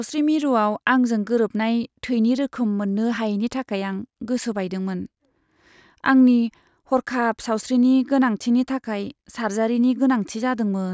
सावस्रि मिरुआव आंजों गोरोबनाय थैनि रोखोम मोन्नो हायैनि थाखाय आं गोसो बायदोंमोन। आंनि हरखाब सावस्रिनि गोनांथिनि थाखाय सार्जारिनि गोनांथि जादोंमोन।